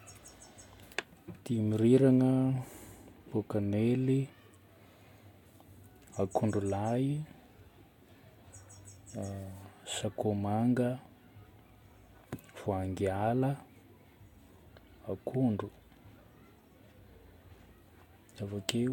Dimirirana, pôkanely, akondrolahy, sakoamanga, voangiala, akondro. Avakeo